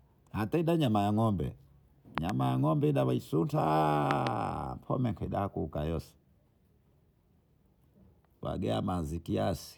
Hatainyana nyamaya ng'ombe nyama ya ngo'mbe ile waisuta pomekidayakugayosi wages manzi kiasi